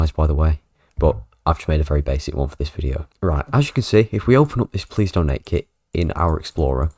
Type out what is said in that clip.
by the way, but I've just made a very basic one for this video. Right, as you can see, if we open up this Please Donate kit in our Explorer,